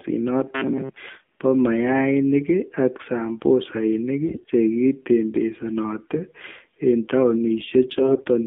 kasinoton ii bo mayainik ak sambusainik chekitembezenoten en toonishechoton